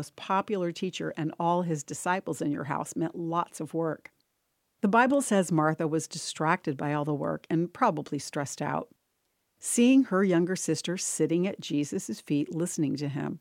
most popular teacher and all his disciples in your house meant lots of work. The Bible says Martha was distracted by all the work and probably stressed out. Seeing her younger sister sitting at Jesus' feet listening to him,